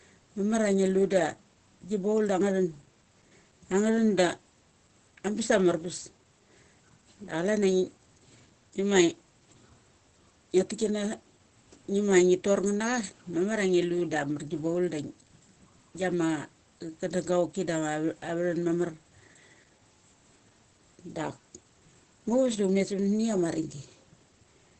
mamar a ngi lu da gi baul da angnga thun. Angathan da ambes a marpes. Da chalan a ngi ngi ma ngia tikina. ngima ngi tor nget nacha. da mamar ia ngi lu da amar gi baul da giama cha dung ga choki da avathun ma mar. Dak muchuves da um met samuniam a ringgi.